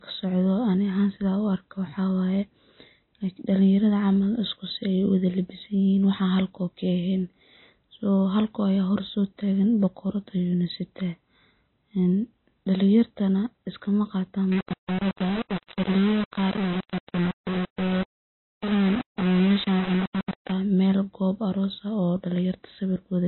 kasocdho ani ahan sida an uarko waxa waye, dalinyarada camal isku si ay uwada labisten, waxa halko kaehen, oo halko hor sotagan , bakorad ayuu sitaa , een dalinyarta iskmaqatan bakorada, xiliyada qar ay qatan, so xiligan ama meshan waxay noqon kartah mel gob aross oo dalinyarta sawir kuwada